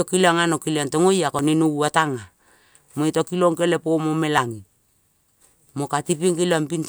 keliang ano tong oia kone nova tanga. Moita kilong kelepo melange. Mo ka tepieng keliang ping